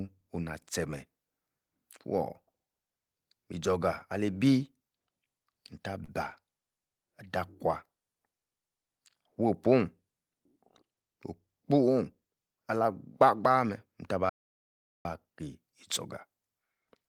oh-natche-meh woor!!, mizorga alibi, nitah bah adakwa, woh-pwor'hn okpu-o'hn ala-gba-gbaaah-meh, tabah-dei, abaki izorgah